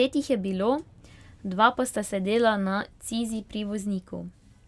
jih je bilo, dva pa sta sedela na cizi pri vozniku.